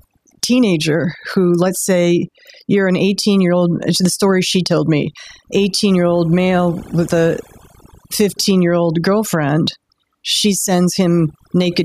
teenager who, let's say, you're an 18 year old, the story she told me 18 year old male with a 15 year old girlfriend. She sends him naked